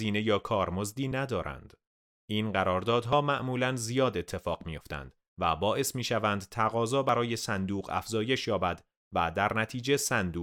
یا کارمزدی ندارند این قراردادها معمولا زیاد اتفاق میافتند و باعث می شوند تقاضا برای صندوق افزایش یابد و در نتیجه صندوق